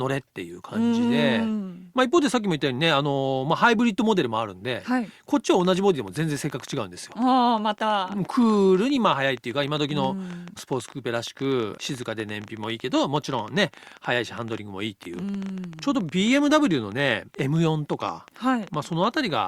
乗れっていう感じで、まあ、一方でさっきも言ったようにねあの、まあ、ハイブリッドモデルもあるんで、はい、こっちは同じボディでも全然性格違うんですよ。あまたクールにまあ速いっていうか今時のスポーツクーペらしく静かで燃費もいいけどもちろんね速いしハンドリングもいいっていうちょうど BMW のね M4 とか、はい、まあ、その辺りが